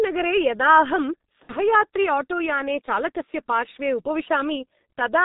यदा अहं सहयात्रिआटोयाने चालकस्य पार्श्वे उपविशामि, तदा